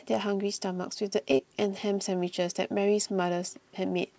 their hungry stomachs with the egg and ham sandwiches that Mary's mother had made